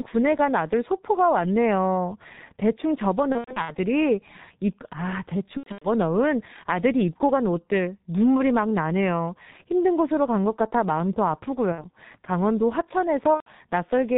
군에 간 아들 소포가 왔네요. 대충 접어 넣은 아들이 입, 아, 대충 접어 넣은 아들이 입고 간 옷들, 눈물이 막 나네요. 힘든 곳으로 간 것 같아 마음이 더 아프고요. 강원도 화천에서 낯설게